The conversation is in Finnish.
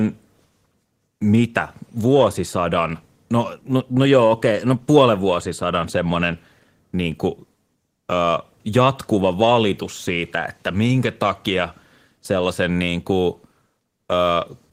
mitä, vuosisadan, no, no, no joo okei, okay, no puolen vuosisadan semmoinen niin kuin, ö, jatkuva valitus siitä, että minkä takia sellaisen niin kuin, ö,